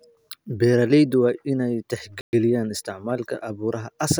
Beeraleydu waa inay tixgeliyaan isticmaalka abuurka